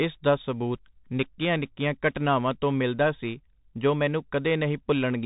ਇਸ ਦਾ ਸਬੂਤ ਨਿੱਕੀਆਂ-ਨਿਕੀਆਂ ਘਟਨਾਵਾਂ ਤੋਂ ਮਿਲਦਾ ਸੀ, ਜੋ ਮੈਨੂੰ ਕਦੇ ਨਹੀਂ ਭੁਲਣਗੀਆਂ.